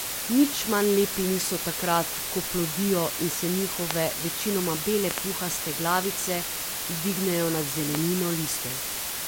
Nič manj lepi niso takrat, ko plodijo in se njihove večinoma bele puhaste glavice dvignejo nad zelenino listov.